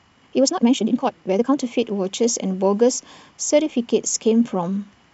IT was not mentioned in court where the counterfeit watches and bogus certificates came from